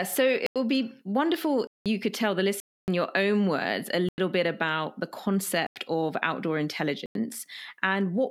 so it would be wonderful you could tell the listeners in your own words a little bit about the concept of outdoor intelligence and what